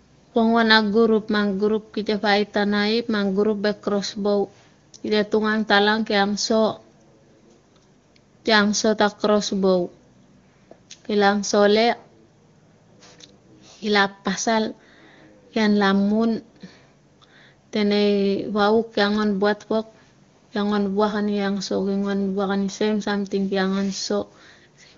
Pongua na gurup mon gurup kite pait ta naip man gurup ve krosbow kite tung ang talang ki angso kiangso ta krosbow kila angsole kila a pasal kian la mun tenei vauk ki anguanan buat pok kia nuan vuak ani angso kia nguan vuak ani seim samting kia nguan